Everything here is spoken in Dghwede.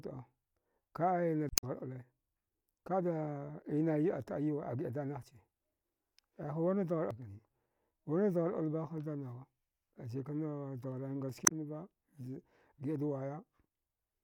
tɗa kaɗenada zdghar ala kada inaye atɗa yawa agiɗa dadnaghchi wirni zghar alba haz dadnagh che ajikana zdghar nga skichiva giɗa